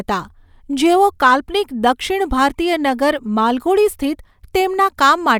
હતા જેઓ કાલ્પનિક દક્ષિણ ભારતીય નગર માલગુડી સ્થિત તેમના કામ